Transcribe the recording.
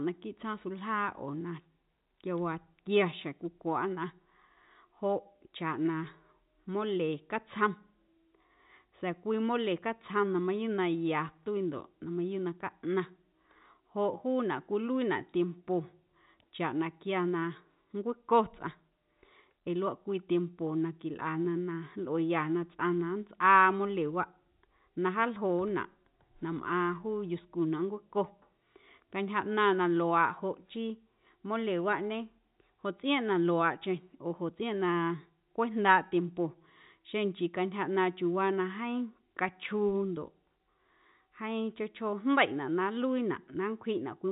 naquiiꞌ tsjoom suljaaꞌ oo na quiawaa tquiaxjeⁿ cwicwaꞌ nnꞌaⁿ joꞌ chaꞌ na mole catsjom sa̱a̱ cwii mole catsjom na mayuuꞌ na ya tuii ndoꞌ na mayuuꞌ na caꞌnaⁿ joꞌ juunaꞌ cwiluiinaꞌ tiempo chaꞌ na quia na nncwico tsꞌaⁿ ee luaꞌ cwii tiempo na quilꞌana na nlꞌueeyana tsꞌaⁿ na nntsꞌaa molewaꞌ na jaaljonaꞌ na mꞌaaⁿ juu yuscu na nncuco cantyja ꞌnaaⁿꞌ na luaaꞌ joꞌ chii molewaꞌñe joꞌ tsꞌiaaⁿꞌ na luaaꞌcheⁿ oo joꞌ tsꞌiaaⁿꞌ na cweꞌ jndaaꞌ tiempo xeⁿ nchii cantyja ꞌnaaⁿꞌ chiuuwaa na jeeⁿ cachjuu ndoꞌ jeeⁿ chjoo chjoo jndeiꞌnaꞌ na nluiinaꞌ na nncwjiꞌnaꞌ cwii